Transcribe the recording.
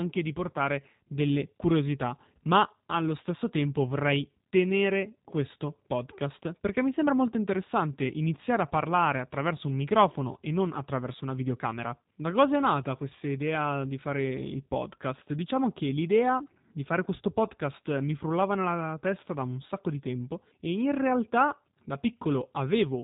anche di portare delle curiosità, ma allo stesso tempo vorrei tenere questo podcast perché mi sembra molto interessante iniziare a parlare attraverso un microfono e non attraverso una videocamera. Da cosa è nata questa idea di fare il podcast? Diciamo che l'idea di fare questo podcast mi frullava nella testa da un sacco di tempo e in realtà da piccolo avevo